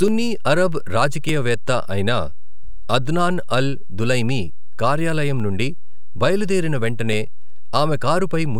సున్నీ Arab రాజకీయవేత్త అయిన Adnan al Dulaimi కార్యాలయం నుండి బయలుదేరిన వెంటనే, ఆమె కారు పై